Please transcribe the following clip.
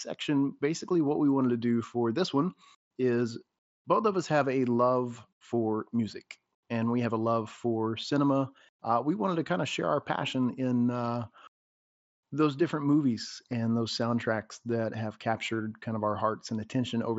section, basically, what we wanted to do for this one is both of us have a love for music and we have a love for cinema. Uh, we wanted to kind of share our passion in uh, those different movies and those soundtracks that have captured kind of our hearts and attention over